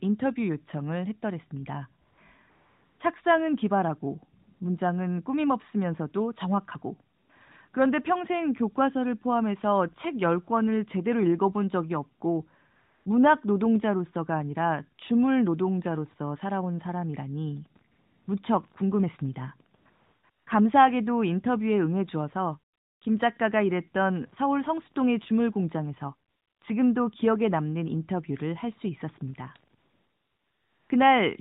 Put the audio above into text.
인터뷰 요청을 했더랬습니다. 착상은 기발하고 문장은 꾸밈없으면서도 정확하고 그런데 평생 교과서를 포함해서 책 10권을 제대로 읽어본 적이 없고 문학 노동자로서가 아니라 주물 노동자로서 살아온 사람이라니 무척 궁금했습니다. 감사하게도 인터뷰에 응해주어서 김 작가가 일했던 서울 성수동의 주물 공장에서 지금도 기억에 남는 인터뷰를 할 수 있었습니다. 그날